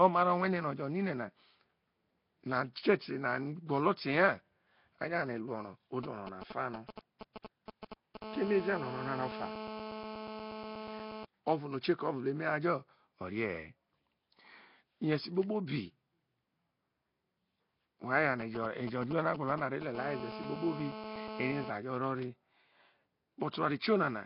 no ma ro wen no o̱jo̱ ninena no ajete nọ a gwolo te ha oro na ofa no keme ria no̱ oro̱ na ro fa? ovo nọ okie ko ovo ru emelia jo orie ine yọ ẹsi kpokpo bi wai eya ha ejo rie nọ egwo̱lo̱ no̱ ave lelia weze esi kpokpobi ere eza jo̱ ero̱ re but oware tionana